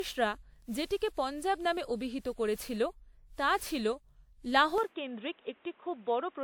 ব্রিটিশরা যেটিকে পঞ্জাব নামে অভিহিত করেছিল তা ছিল লাহোর কেন্দ্রিক একটি খুব বড়